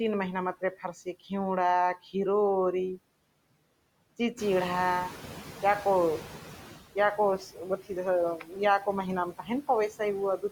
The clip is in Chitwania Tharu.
तीन महिना मतरे फर्सिय गिउड, घिरोरि, चिचिढा याको ओथिजा याको महिनावा मा त हैने पवेसइ उव दुइ